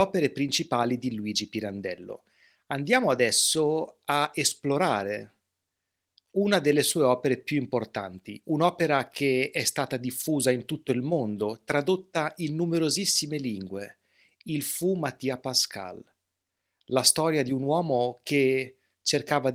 opere principali di Luigi Pirandello. Andiamo adesso a esplorare una delle sue opere più importanti, un'opera che è stata diffusa in tutto il mondo, tradotta in numerosissime lingue, il Fu Mattia Pascal, la storia di un uomo che cercava